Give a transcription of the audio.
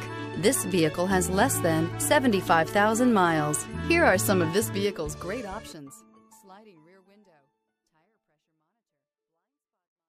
This vehicle has less than 75,000 miles. Here are some of this vehicle's great options sliding rear window, tire pressure monitor, blind spot